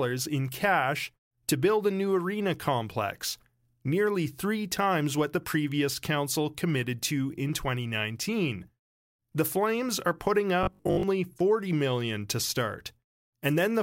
in cash to build a new arena complex nearly three times what the previous council committed to in 2019. The Flames are putting up only 40 million to start, and then the